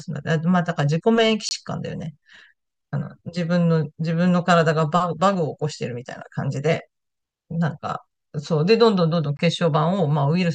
すんだって。あまあ、だから自己免疫疾患だよね。あの、自分の、自分の体がバグ、バグを起こしてるみたいな感じで、なんか、そう。で、どんどんどんどん血小板を、まあ、ウイル